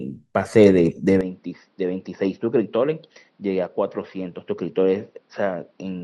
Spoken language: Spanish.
pasé de, de, 20 de 26 suscriptores, llegué a 400 suscriptores, o sea, en